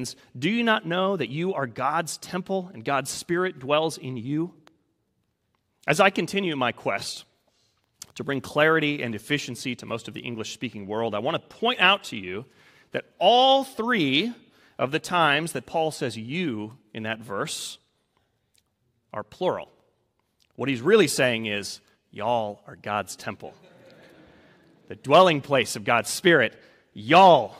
Do you not know that you are God's temple and God's Spirit dwells in you? As I continue my quest, to bring clarity and efficiency to most of the English speaking world, I want to point out to you that all three of the times that Paul says you in that verse are plural. What he's really saying is, y'all are God's temple, the dwelling place of God's Spirit. Y'all,